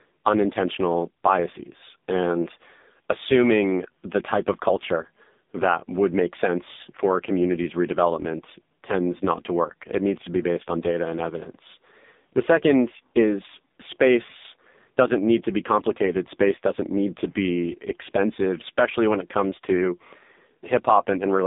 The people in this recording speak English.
unintentional biases. And assuming the type of culture that would make sense for a community's redevelopment tends not to work. It needs to be based on data and evidence. The second is space doesn't need to be complicated, space doesn't need to be expensive, especially when it comes to hip hop and, and